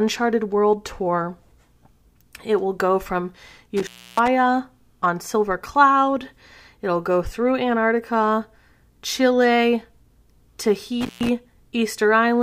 Uncharted World Tour. It will go from Ushuaia on Silver Cloud, it'll go through Antarctica, Chile, Tahiti, Easter